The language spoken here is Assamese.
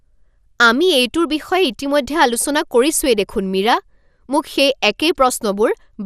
আমি এইটোৰ বিষয়ে ইতিমধ্যে আলোচনা কৰিছোৱেই দেখোন মীৰা! মোক সেই একেই প্ৰশ্নবোৰ